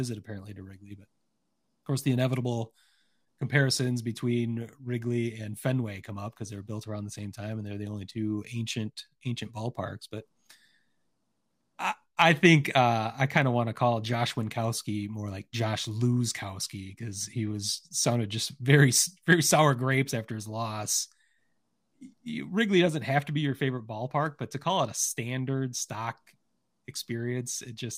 visit, apparently, to Wrigley. But of course, the inevitable comparisons between Wrigley and Fenway come up because they're built around the same time and they're the only two ancient ancient ballparks. But I think uh, I kind of want to call Josh Winckowski more like Josh Luzkowski because he was sounded just very very sour grapes after his loss. Wrigley doesn't have to be your favorite ballpark, but to call it a standard stock experience, it just